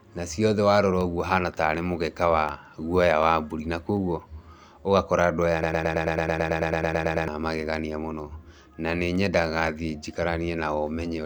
na ciothe warora ũgwo ihana tarĩ mũgeka wa guoya wa mbũri. Na koguo ũgakora andũ aya na amagegania mũno. Na nĩ nyendaga thii njĩkaranie nao menye